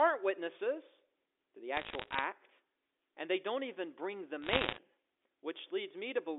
aren't witnesses to the actual act, and they don't even bring the man which leads me to